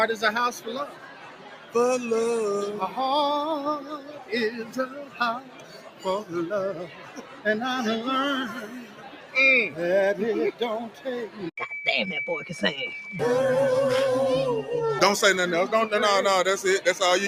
is a house for love. For love. A heart is a heart for love. And I learned mm. that it mm. don't take. God damn, that boy can sing. Don't say nothing else. Don't, no, no, that's it. That's all you